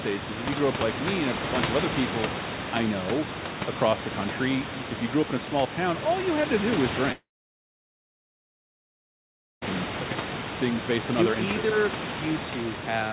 because if you grew up like me and a bunch of other people I know across the country if you grew up in a small town all you had to do was drink and okay things based on Do other interests. Either of you two have